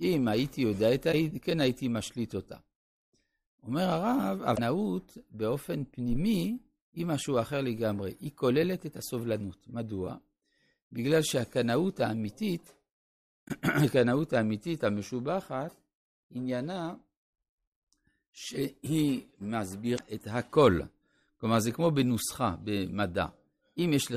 אם הייתי יודע את כן הייתי משליט אותה. אומר הרב, אבל הקנאות באופן פנימי היא משהו אחר לגמרי. היא כוללת את הסובלנות. מדוע? בגלל שהקנאות האמיתית, הקנאות האמיתית המשובחת, עניינה שהיא מסבירה את הכל. כלומר, זה כמו בנוסחה, במדע. אם יש